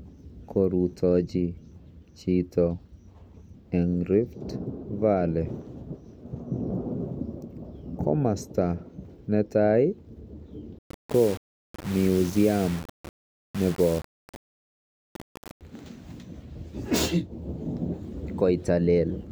korutochi chito eng Rift Valley. Komasta netai ko Museum nebo Koitalel